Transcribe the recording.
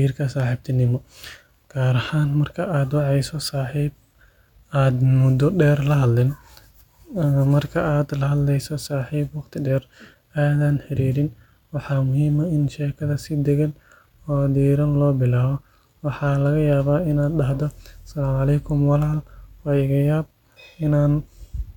xiriirka saaxiibtinimo—gaar ahaan marka aad wacayso saaxiib aad muddo dheer la hadlin. Marka aad la hadleyso saaxiib waqti dheer aadan xiriirin, waxaa muhiim ah in sheekada si daggan oo diirran loo bilaabo. Waxaa laga yaabaa inaad dhahdo: "Asc walaal! Waa iga yaab inaan